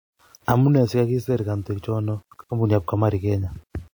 Amune sikakiser kandoik chono kampuni ab kamari Kenya